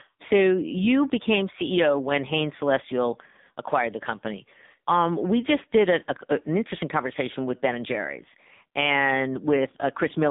So you became CEO when Hain Celestial acquired the company. Um, we just did a, a, an interesting conversation with Ben and Jerry's and with uh, Chris Miller,